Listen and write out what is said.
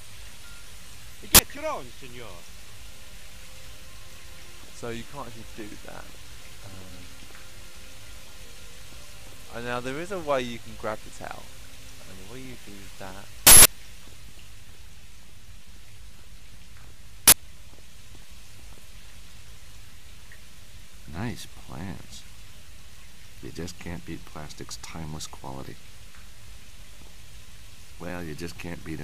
Get your own, senor. So you can't actually do that. Um, and now there is a way you can grab the towel. And the way you do that nice plans. You just can't beat plastic's timeless quality. Well, you just can't beat a